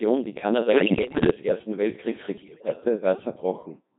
die Kanada gegen Ende des Ersten Weltkriegs regiert hatte, war zerbrochen.